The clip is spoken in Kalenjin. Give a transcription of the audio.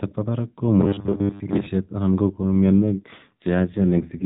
pa parak ko much kopet sigishet anan kokon mionwek che yachen ing